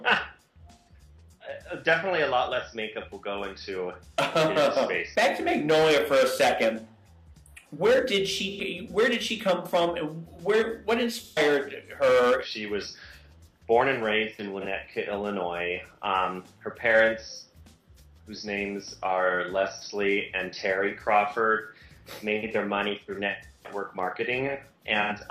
Uh, definitely a lot less makeup will go into his face. Back to Magnolia for a second. Where did she Where did she come from, and where what inspired her? She was born and raised in Winnetka, Illinois. Um, her parents, whose names are Leslie and Terry Crawford, made their money through network marketing, and